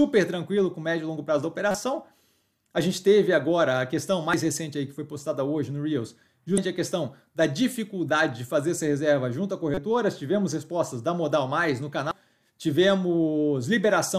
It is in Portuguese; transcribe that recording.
tranquilo com médio e longo prazo da operação. A gente teve agora a questão mais recente aí que foi postada hoje no Reels, justamente a questão da dificuldade de fazer essa reserva junto à corretoras. Tivemos respostas da Modal Mais no canal tivemos liberação